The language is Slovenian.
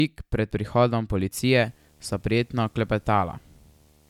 Tik pred prihodom policije sva prijetno klepetala.